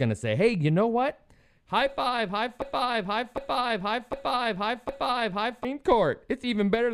going to say, hey, you know what? High five, high five. Supreme Court. It's even better